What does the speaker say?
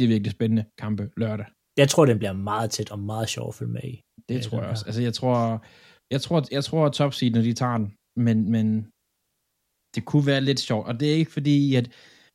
virkelig spændende kampe lørdag. Jeg tror, den bliver meget tæt og meget sjov at følge med i. Det ja, tror jeg også. Altså, jeg tror, jeg tror, jeg tror at top seed, når de tager den, men, men det kunne være lidt sjovt. Og det er ikke fordi, at